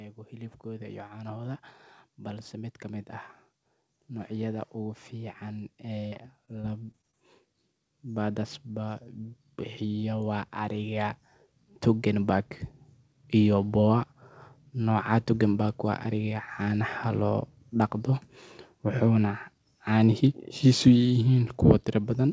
eego hilibkooda iyo caanahooda, balse mid ka mid ah noocyada ugu fiican ee labadaasba bixiya waa ariga Toggenburg iyo Boer. Nooca Toggenburg waa ariga caanaha loo dhaqdo, wuxuuna caanihiisu yihiin kuwo tiro badan